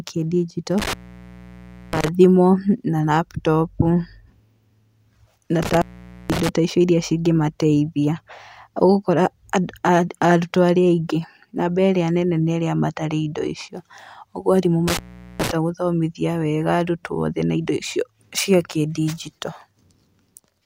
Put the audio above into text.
kĩ digital thimũ, na laptop, na ta icio iria cingĩmateithia. Ũgũkora arutwo arĩa aingĩ, namba ĩrĩa nene nĩ arĩa matari indo icio. Ũguo arimũ gũthomithia wega arutwo othe na indo icio cia kĩ digital.